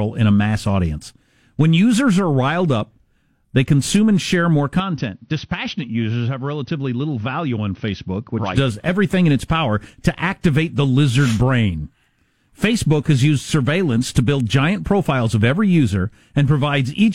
in a mass audience. When users are riled up, they consume and share more content. Dispassionate users have relatively little value on Facebook, which right. does everything in its power to activate the lizard brain. Facebook has used surveillance to build giant profiles of every user and provides each